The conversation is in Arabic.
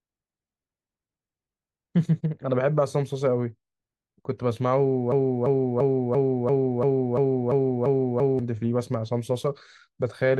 انا بحب عصام صاصة قوي كنت بسمعه وانا الهاند فري بسمع عصام صاصا بتخيل